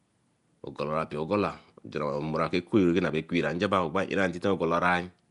ogalaru pee ogala gwen ke qui injaba era ogalarae.